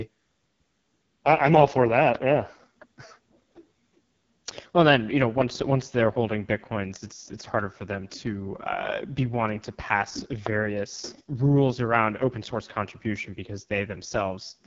I'm all for that. Yeah. Well, then you know once once they're holding bitcoins, it's it's harder for them to uh, be wanting to pass various rules around open source contribution because they themselves